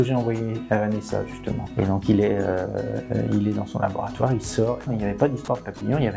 j'ai envoyé à Vanessa, justement. Et donc, il est, euh, il est dans son laboratoire, il sort. Il n'y avait pas d'histoire de papillon, il n'y avait